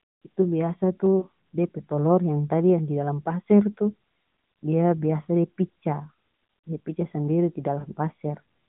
itu biasa tu dia pe tolor yang tadi yang didalam paser tu dia biasa dia picah dia picah sandiri didalam paser